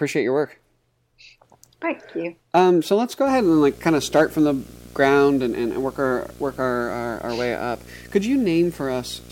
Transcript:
your work. Thank you. Um, so let's go ahead and like kind of start from the ground and, and work our work our, our, our way up. Could you name for us